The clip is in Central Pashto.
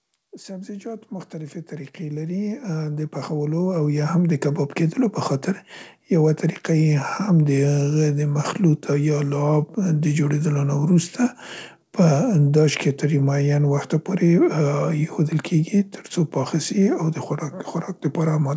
سبزیجات مختلفې طریقې لري ، ا، د پخولو او یا هم د کباب کیدلو په خاطر ، یوه طریقه یې هم د هغه د مخلوط او یا لعاب د جوړویدلو نه وروسته په داش کې تر ی معین وخته پورې ایښودل کیګي تر څو پاخه سي او د خوراک ، خوراک دپاره اماده